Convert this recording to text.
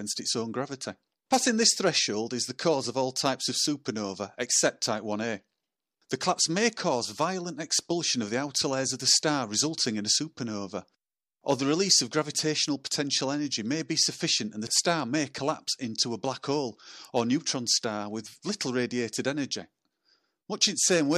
against its own gravity. Passing this threshold is the cause of all types of supernova except type 1a. The collapse may cause violent expulsion of the outer layers of the star, resulting in a supernova. Or the release of gravitational potential energy may be sufficient and the star may collapse into a black hole or neutron star with little radiated energy. Much in the same way,